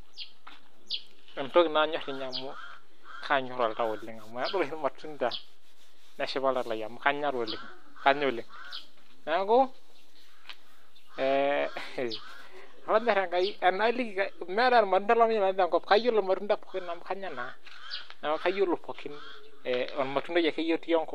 , entoki nanyorr ninye oleng' amuu, kaanyorr oltau oleng' amuu kadol oshi ilmatunda, neshipa oltau lai amuu kanya taa oleng' kanya taa oleng', neeku eeeh ehee, olonyorr Enkai enaaliki meetai olmatundai lemayolo nanu tenkop, kayiol ilmatunda pooki amuu kanya naa, neeku kayiolo pookin olmatundai akeye otii enkop,